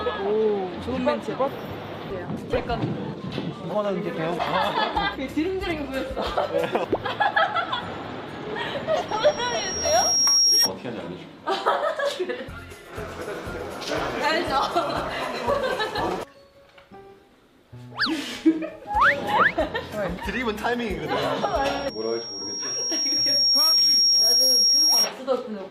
오, 좋은 멘트. 제 겁니다. 뭐 하나 이제 배 아, 드림드림 보였어. 장난이세요? 네. 어떻게 하지알려줄 알죠? 드립은 타이밍이거든. 뭐라 할지 모르겠어. 나는 그 박수 덕분에 그